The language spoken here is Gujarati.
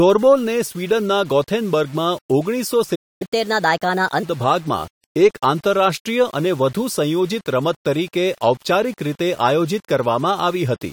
ફ્લોરબોલને સ્વીડનના ગોથેનબર્ગમાં ઓગણીસસો સિત્તેરના દાયકાના અંત ભાગમાં એક આંતરરાષ્ટ્રીય અને વધુ સંયોજિત રમત તરીકે ઔપચારિક રીતે આયોજિત કરવામાં આવી હતી.